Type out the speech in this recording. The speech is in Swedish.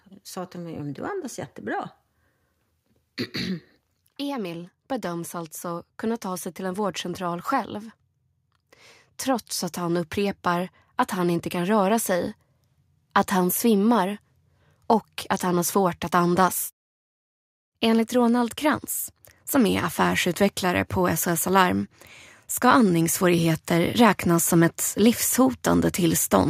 sa till mig, du andas jättebra. Emil bedöms alltså kunna ta sig till en vårdcentral själv. Trots att han upprepar att han inte kan röra sig, att han svimmar och att han har svårt att andas. Enligt Ronald Krantz, som är affärsutvecklare på SOS Alarm, ska andningssvårigheter räknas som ett livshotande tillstånd